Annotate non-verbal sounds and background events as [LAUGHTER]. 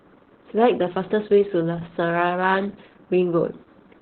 select the fastest way [HESITATION] Selarang Ring Road